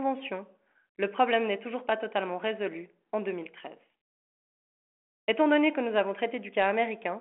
conventions, le problème n'est toujours pas totalement résolu en 2013. Étant donné que nous avons traité du cas américain,